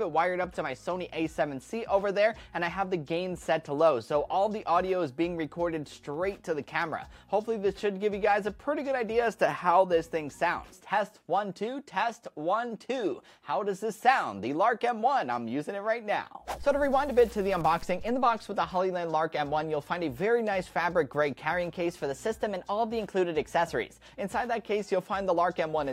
it wired up to my Sony a7C over there and I have the gain set to low. So all the audio is being recorded straight to the camera. Hopefully this should give you guys a pretty good an idea as to how this thing sounds. Test one, two, test one, two. How does this sound? The Lark M1, I'm using it right now. So to rewind a bit to the unboxing, in the box with the Hollyland Lark M1, you'll find a very nice fabric gray carrying case for the system and all of the included accessories. Inside that case, you'll find the Lark M1